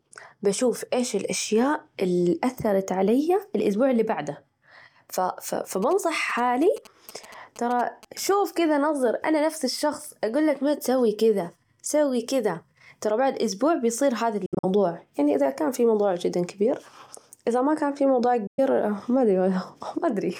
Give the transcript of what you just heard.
بشوف إيش الأشياء اللي أثرت علي الأسبوع اللي بعده، ف ف فبنصح حالي، ترى شوف كذا نظر أنا نفس الشخص أجول لك ما تسوي كده، سوي كده ، ترى بعد أسبوع بيصير هذا الموضوع ، يعني إذا كان في موضوع جداً كبير، إذا ما كان في موضوع كبير، ما أدري، ما أدري